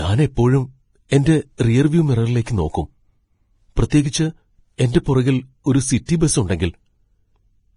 ഞാൻ എപ്പോഴും എന്റെ റിയർവ്യൂ മിററിലേക്ക് നോക്കും , പ്രത്യേകിച്ച് എന്റെ പുറകിൽ ഒരു സിറ്റി ബസ് ഉണ്ടെങ്കിൽ .